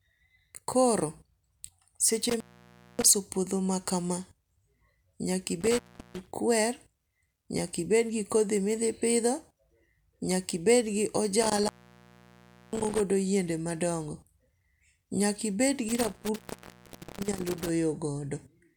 koro seche loso puotho makama, nyakibed kwer, nyaki bed gi kothi mithipitho, nyakibed gi ojala godo yiende madongo, nyakibed gi doyogodo.